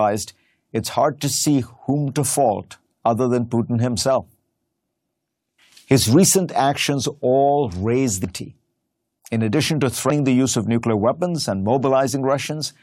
it's hard to see whom to fault other than Putin himself. His recent actions all raise the ante. In addition to threatening the use of nuclear weapons and mobilizing Russians,